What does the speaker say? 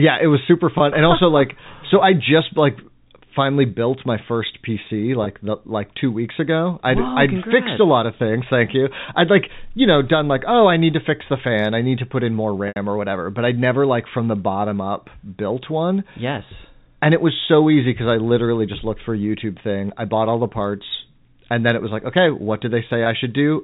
yeah it was super fun and also like so i just like finally built my first PC like the, like two weeks ago. I'd, Whoa, I'd fixed a lot of things. Thank you. I'd like, you know, done like, oh, I need to fix the fan. I need to put in more RAM or whatever. But I'd never like from the bottom up built one. Yes. And it was so easy because I literally just looked for a YouTube thing. I bought all the parts and then it was like, okay, what do they say I should do?